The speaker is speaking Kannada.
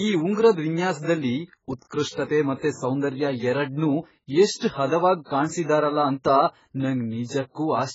ಈ ಉಂಗುರದ್ ವಿನ್ಯಾಸ್ದಲ್ಲಿ ಉತ್ಕೃಷ್ಟತೆ ಮತ್ತೆ ಸೌಂದರ್ಯ ಎರಡ್ನೂ ಎಷ್ಟ್ ಹದವಾಗ್ ಕಾಣ್ಸಿದಾರಲ ಅಂತ ನಂಗ್ ನಿಜಕ್ಕೂ